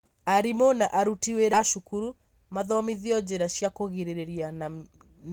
arimũ na aruti wĩra a cukuru mathomithio njĩra cia kũgirĩrĩria na